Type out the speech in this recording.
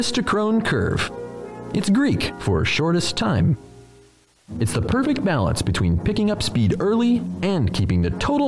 Brachistochrone curve. It's Greek for shortest time. It's the perfect balance between picking up speed early and keeping the total